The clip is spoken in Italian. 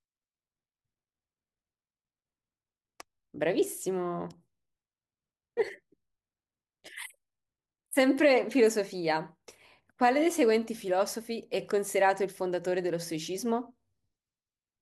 Bravissimo! Sempre filosofia. Quale dei seguenti filosofi è considerato il fondatore dello stoicismo?